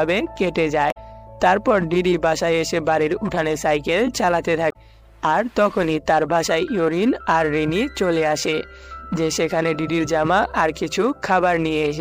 কেটে যায় তারপর ডিডি বাসায় এসে বাড়ির উঠানে সাইকেল চালাতে থাকে আর তখনই তার বাসায় ইউরিন আর রিনি চলে আসে যে সেখানে ডিডির জামা আর কিছু খাবার নিয়ে